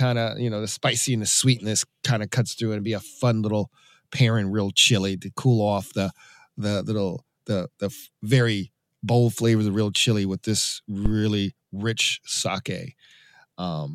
kind of, you know, the spicy and the sweetness kind of cuts through and be a fun little pairing, real chili to cool off the the little the the very bold flavor of the real chili with this really rich sake. Um,